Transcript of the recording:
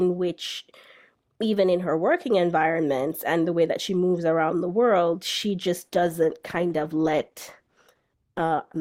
which even in her working environments and the way that she moves around the world she just doesn't kind of let uh,